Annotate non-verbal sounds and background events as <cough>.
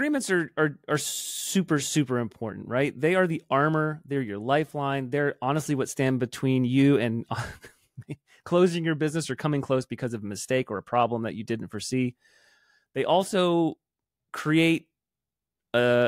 agreements are are are super super important, right? They are the armor, they're your lifeline, they're honestly what stand between you and <laughs> closing your business or coming close because of a mistake or a problem that you didn't foresee. They also create a,